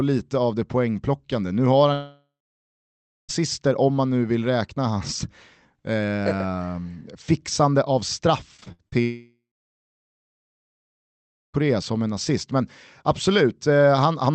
lite av det poängplockande. Nu har han assister om man nu vill räkna hans eh, fixande av straff till, Sydkorea som en assist. Men absolut, eh, han, han